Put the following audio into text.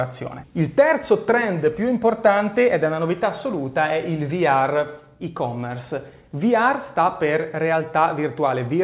collaborazione. Il terzo trend più importante ed è una novità assoluta è il VR e-commerce. VR sta per realtà virtuale,